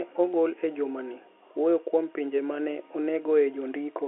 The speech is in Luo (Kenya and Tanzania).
ogol e juma ni, wuoyo kuom pinje ma ne onegoe jondiko